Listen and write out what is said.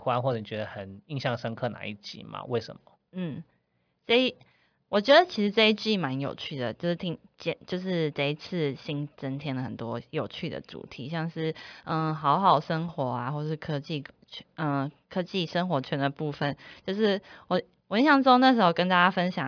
欢或者你觉得很印象深刻哪一集吗？为什么？嗯，这一我觉得其实这一季蛮有趣的，就是听，就是这一次新增添了很多有趣的主题，像是嗯，好好生活啊，或是科技，嗯，科技生活圈的部分。就是我我印象中那时候跟大家分享